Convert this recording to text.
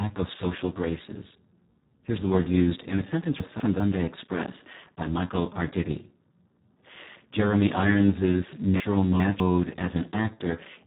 of social graces. Here's the word used in a sentence from the Sunday Express by Michael Arditti. Jeremy Irons's natural mode as an actor